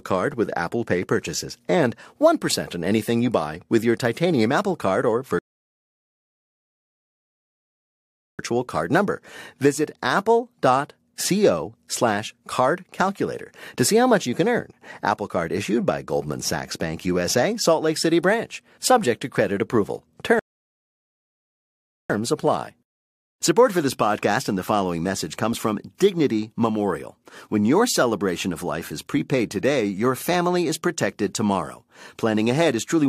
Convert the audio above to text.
Card with Apple Pay purchases, and 1% on anything you buy with your titanium Apple Card or virtual card number. Visit apple.com co slash card calculator to see how much you can earn. Apple Card issued by Goldman Sachs Bank USA, Salt Lake City branch, subject to credit approval. Terms apply. Support for this podcast and the following message comes from Dignity Memorial. When your celebration of life is prepaid today, your family is protected tomorrow. Planning ahead is truly